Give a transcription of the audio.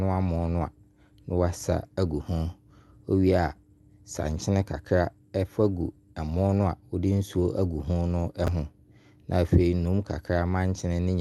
anoa mmo no a, na wo asa agu ho. Wo wie a, sa nkyene kakra fa gu ɛmo no a wode nsuo agu ho no. Afei, num kakra ma nkyene no